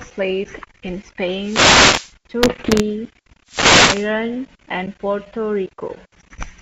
played in Spain, Turkey, Iran, and Puerto Rico.